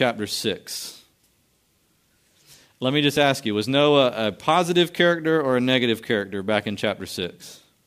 chapter 6. Let me just ask you was Noah a positive character or a negative character back in chapter 6?